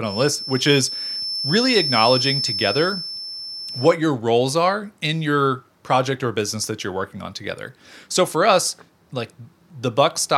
on the list, which is really acknowledging together what your roles are in your project or business that you're working on together. So for us, like the buck stops